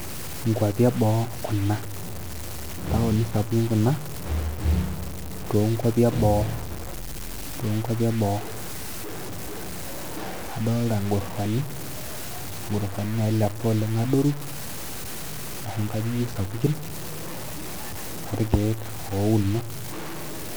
inkuapi eboo kuna intaoni sapuki kuna tonkuapi eboo tonkuapi eboo adolta inghurufani, inghurofani nailepa oleng adoru ashu inkajijik sapukin orkeek ouno